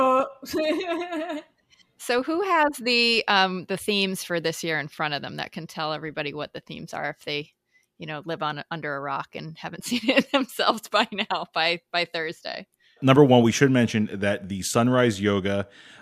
Oh. so, who has the um, the themes for this year in front of them that can tell everybody what the themes are if they, you know, live on under a rock and haven't seen it themselves by now by by Thursday? number one, we should mention that the Sunrise Yoga